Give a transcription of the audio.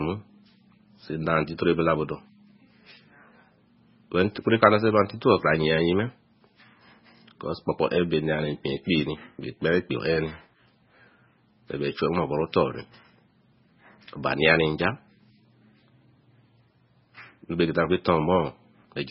sey nah intito ray bela bado well kuru ca neh bah intito aa yereba yimo cespopo yin epin ekpie kperin oneinru ma bay chu gwanru otor bar nairing njar dara begetar rah tor omor bar